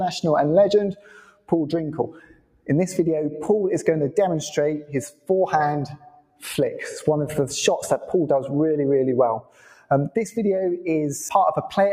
international and legend Paul Drinkhall. In this video, Paul is going to demonstrate his forehand flicks. It's one of the shots that Paul does really, really well. Um, this video is part of a Play